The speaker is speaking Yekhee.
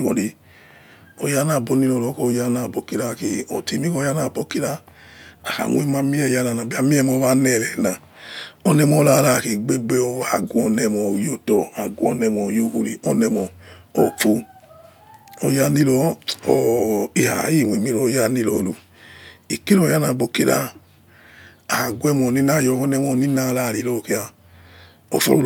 achiwore oya babo liro liyakholo lokira akha moi maimie kharai labil aimo aina mie ware la olewora okho ghe ghe debe oh khuo olemo yoto aghi olemon yoroghiorio olemon oifo oya liro imiomi ro oya liro are ikere oya lokira akha ghuemen olemo na ina riro kha